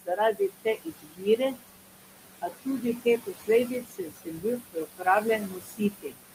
zaradi te izbire, a tudi te posledice sem bil pripravljen nositi.